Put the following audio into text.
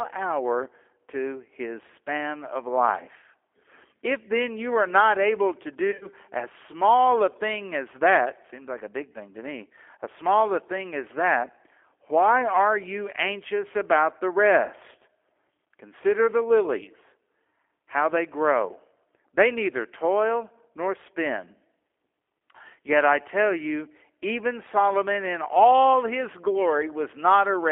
hour to his span of life? If then you are not able to do as small a thing as that, seems like a big thing to me, as small a thing as that, why are you anxious about the rest? Consider the lilies, how they grow. They neither toil nor spin. Yet I tell you, even Solomon in all his glory was not